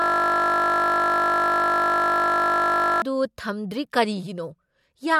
ꯅꯍꯥꯛꯅ ꯑꯗꯨ ꯊꯝꯗ꯭ꯔꯤ ꯀꯔꯤꯒꯤꯅꯣ?